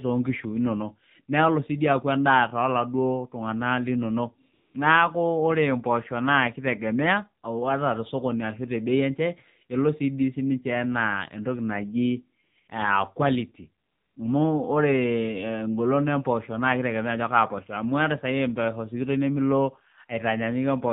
tolchamba nelo siaki endaa toladuo tunganak linonok neaku ore mpoosho elo sininche anaa entoki naji quality amu ore engolon na kitegemea ajo kaa poosno amu ore emposho nanyori